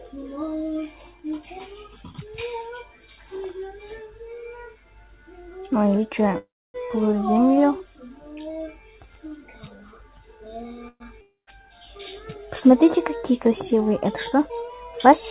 Ну Наличие отхлыв землю. Посмотрите, какие красивые. Это что?